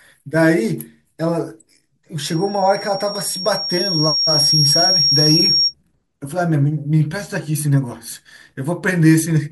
Daí ela chegou uma hora que ela tava se batendo lá, assim, sabe? Daí eu falei, ah, minha, me, me empresta aqui esse negócio. Eu vou prender esse. ne-